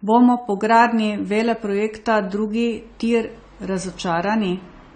Bomo po gradnji veleprojekta drugi tir razočarani?